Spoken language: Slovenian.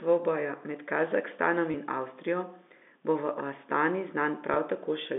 dvoboja med Kazahstanom in Avstrijo bo v Astani znan prav tako